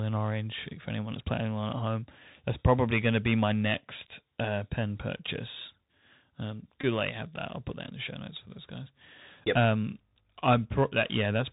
in orange. If anyone is playing on at home, that's probably going to be my next uh, pen purchase. Um, luck, have that. I'll put that in the show notes for those guys. Yep. Um, I'm pro- that, yeah, that's